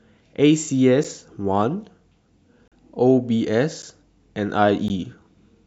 A C S one O B S and I E